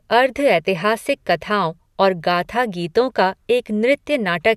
अर्ध ऐतिहासिक कथाओं और गाथा गीतों का एक नृत्य नाटक